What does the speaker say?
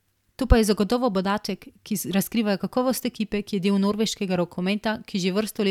To pa je zagotovo podatek, ki razkriva kakovost ekipe, ki je del norveškega rokometa, ki že vrsto